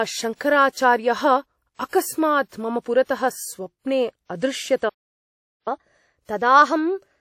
शङ्कराचार्यः अकस्मात् मम पुरतः स्वप्ने अदृश्यत तदाहं